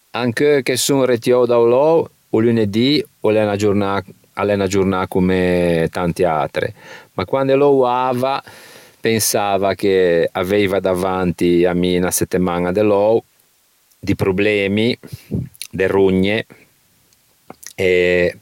Anche che son retiou da-o lou o lunedì o l'é a l'é unna giornâ comme tante atre ma quande louava pensava che aveiva davanti a mi 'na settemaña de lou, di problemi, de rogne e